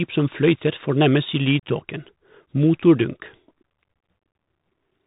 som fløyter fornemmes i lydtåken, motordunk.